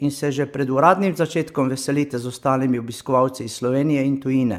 in se že pred uradnim začetkom veselite z ostalimi obiskovalci iz Slovenije in tujine!